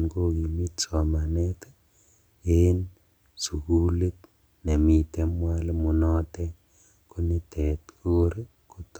kokimit somanet en sukulit nemiten mwalimoit notet konotet kokor